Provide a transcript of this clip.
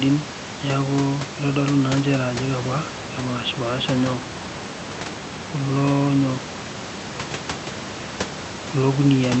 neeku kitodolu Ajo kepashilasha kulo